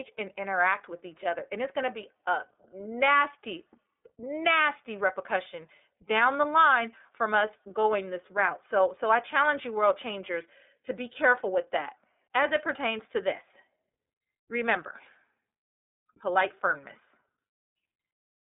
and interact with each other. And it's going to be a nasty, nasty repercussion down the line from us going this route. So, so I challenge you, world changers, to be careful with that. As it pertains to this, remember polite firmness.